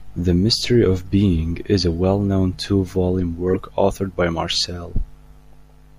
"The Mystery of Being" is a well-known two-volume work authored by Marcel.